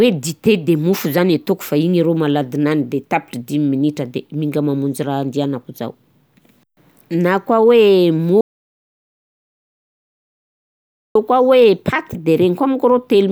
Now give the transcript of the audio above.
hoe dite de mofo zany ataoko de igny rô maladinany de tapitry dimy minitra de minga mamonjy raha andianako zaho. Na koà hoe mofo, atao koa hoe paty de regny koà mônko arô telo